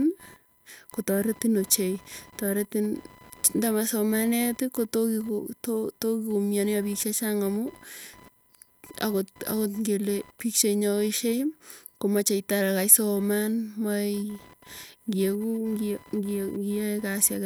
kotaretin ochei taretin ndama somaneti kotokiumianya piik chechang amuu akot ngele piik cheinyaisie komachei tara kasoman moe ngieku ngiae kasii ake